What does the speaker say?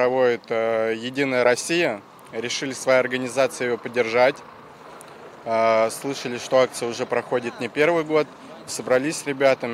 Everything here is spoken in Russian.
проводит э, «Единая Россия», решили своей организации ее поддержать. Э, слышали, что акция уже проходит не первый год, собрались с ребятами